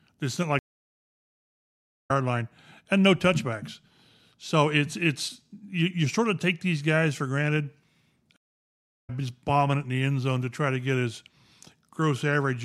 It's not like yard line, and no touchbacks. So it's it's you, you sort of take these guys for granted just bombing it in the end zone to try to get his – gross average